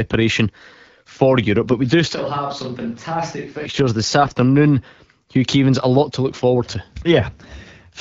preparation for Europe. But we do still have some fantastic fixtures this afternoon. Hugh Keevins, a lot to look forward to. Yeah. So